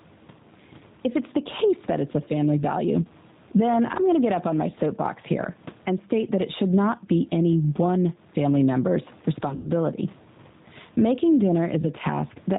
If it's the case that it's a family value, then I'm going to get up on my soapbox here and state that it should not be any one family member's responsibility. Making dinner is a task that